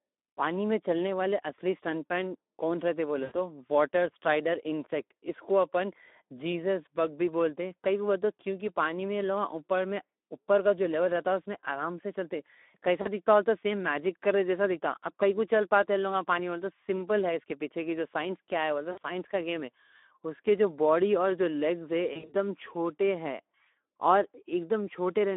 پانی میں چلنے والے اصلی اسٹنٹ کون رہتے، بولے تو؟ واٹر اسٹرائیڈر انسیکٹ، اس کو اپن جیزس بگ بھی بولتے۔ کائیں کوں بولتے، کیوں کہ پانی میں اوپر کا جو لیول رہتا، اس میں آرام سے چلتے۔ کیسا دیکھتا، بولے تو سیم ماجک کر رہے جیسا دیکھتا۔ اب کائیں کوں چل پاتے لوگا پانی میں، اس کے پیچھے کی سائنس کا گیم ہے۔ اس کی جو باڈی اور جو لیگز ہیں، ایک دم چھوٹے ہیں۔ ایک دم چھوٹے رہنے